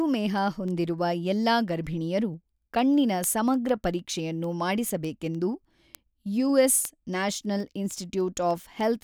ಮಧುಮೇಹ ಹೊಂದಿರುವ ಎಲ್ಲಾ ಗರ್ಭಿಣಿಯರು ಕಣ್ಣಿನ ಸಮಗ್ರ ಪರೀಕ್ಷೆಯನ್ನು ಮಾಡಿಸಬೇಕೆಂದು US National Institute of health